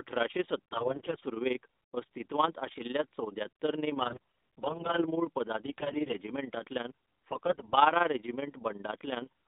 अठराशें सत्तावन च्या सुर्वेक अस्तित्वांत आशिल्ल्या चवद्यांत्तर नेमान बंगाल मुळ पदाधिकारी रेजिमेंटांतल्यान फकत बारा रेजिमेंट बंडांतल्यान